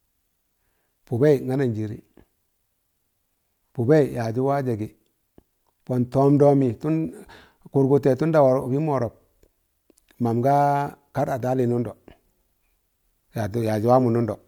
pụbẹị a ananjịrị pụbẹị ya ji wajẹ gị pọn tọọmɗọmị tun 'kụrgụtẹ tunda obimm wọrọp mam ga kar ad hali nụndọ,